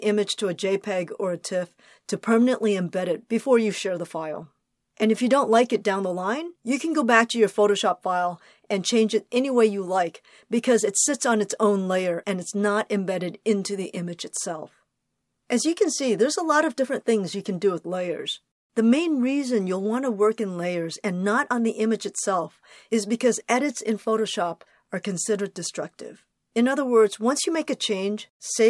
image to a JPEG or a TIFF to permanently embed it before you share the file. And if you don't like it down the line, you can go back to your Photoshop file and change it any way you like because it sits on its own layer and it's not embedded into the image itself. As you can see, there's a lot of different things you can do with layers. The main reason you'll want to work in layers and not on the image itself is because edits in Photoshop are considered destructive. In other words, once you make a change, save